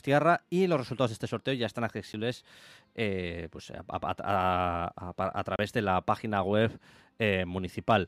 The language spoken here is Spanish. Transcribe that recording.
Donostierra y los resultados de este sorteo ya están accesibles eh, pues a, a, través de la página web eh, municipal.